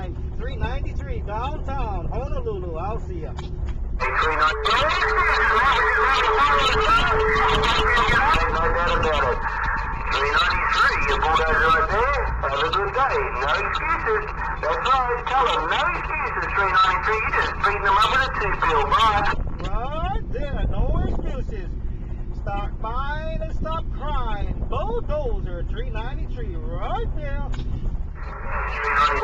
393, downtown, Honolulu. I'll see ya. No excuses. That's right. Tell them no excuses, 393. You're just beating them up with a two-bill box. stop buying and stop crying. Bulldozer 393 right there.